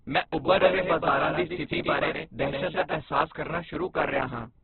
ਮੈਂ ਉੱਭਰ ਰਹੇ ਬਾਜ਼ਾਰਾਂ ਦੀ ਸਥਿਤੀ ਬਾਰੇ ਦਹਿਸ਼ਤ ਦਾ ਅਹਿਸਾਸ ਕਰਨਾ ਸ਼ੁਰੂ ਕਰ ਰਿਹਾ ਹਾਂ।